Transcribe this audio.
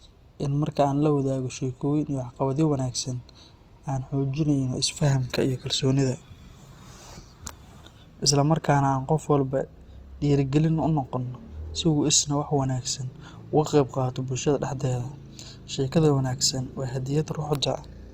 in marka aan la wadaagno sheekooyin iyo waxqabadyo wanaagsan, aan xoojineyno isfahamka iyo kalsoonida, islamarkaana aan qof walba dhiirrigelin u noqono si uu isna wax wanaagsan uga qeyb qaato bulshada dhexdeeda. Sheekada wanaagsan waa hadyad ruuxda